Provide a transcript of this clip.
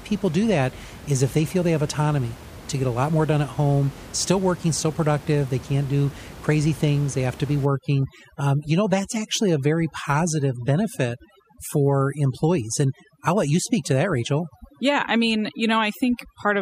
people do that is if they feel they have autonomy to get a lot more done at home, still working, still productive. They can't do crazy things, they have to be working. Um, you know, that's actually a very positive benefit for employees. And I'll let you speak to that, Rachel. Yeah, I mean, you know, I think part